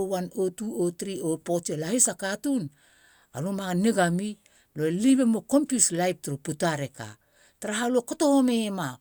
one. o two. o three. o four. tsia lahisa katun alu maniga mi. lue leave emu confuse laip tara poata reka. taraha lue kato homiema